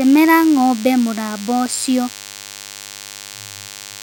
Temera ngombe mũramba ũcio.